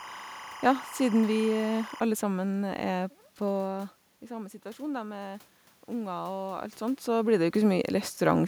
Ja, siden vi alle sammen er på i samme situasjon, da, med unger og alt sånt så blir det jo ikke så mye